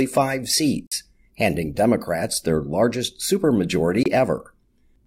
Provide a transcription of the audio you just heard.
five seats, handing Democrats their largest supermajority ever.